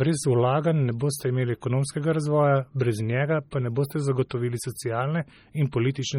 Brez vlaganj ne boste imeli ekonomskega razvoja, brez njega pa ne boste zagotovili socialne in politične